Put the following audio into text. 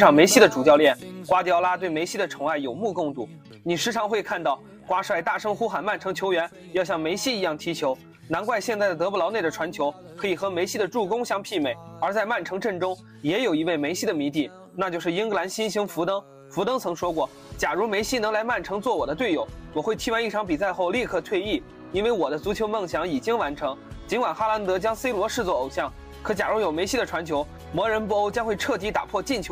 赏梅西的主教练瓜迪奥拉，对梅西的宠爱有目共睹。你时常会看到瓜帅大声呼喊曼城球员要像梅西一样踢球。难怪现在的德布劳内的传球可以和梅西的助攻相媲美。而在曼城阵中，也有一位梅西的迷弟，那就是英格兰新星福登。福登曾说过：“假如梅西能来曼城做我的队友，我会踢完一场比赛后立刻退役。”因为我的足球梦想已经完成。尽管哈兰德将 C 罗视作偶像，可假如有梅西的传球，魔人布欧将会彻底打破进球